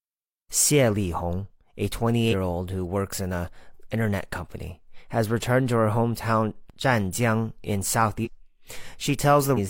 Xie Hong a 28 year old who works in a internet company, has returned to her hometown Zhanjiang in southeastern She tells the